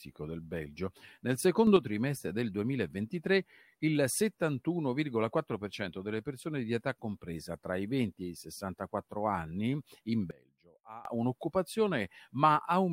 del Belgio, nel secondo trimestre del 2023 il 71,4% delle persone di età compresa tra i 20 e i 64 anni in Belgio ha un'occupazione, ma